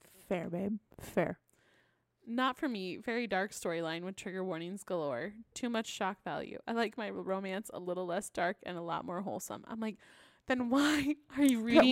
Fair, babe. Fair. Not for me. Very dark storyline with trigger warnings galore. Too much shock value. I like my romance a little less dark and a lot more wholesome. I'm like, then why are you reading?